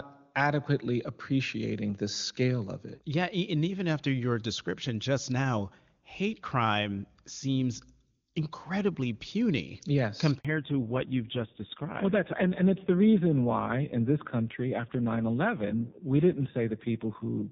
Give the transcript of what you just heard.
not adequately appreciating the scale of it. Yeah, and even after your description just now, hate crime seems incredibly puny yes. compared to what you've just described. Well, that's, and, and it's the reason why in this country after 9 11, we didn't say the people who